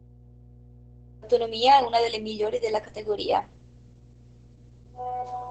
L'autonomia è una delle migliori della categoria.